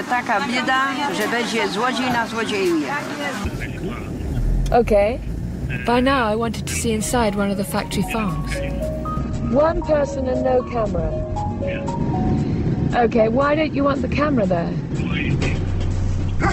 taka bieda, że będzie złodziej na złodziejuje. Okay. By now, I wanted to see inside one of the factory farms. One person and no camera? Okay, why don't you want the camera there?